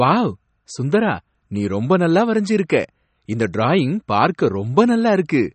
Wow! Sundara! நீ ரொம்ப நல்லா வரைஞ்சு இருக்க! இந்த டிராயிங் பார்க்க ரொம்ப நல்லா இருக்கு.